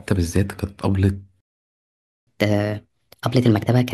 بالذات كانت أبلة طبلة المكتبة كانت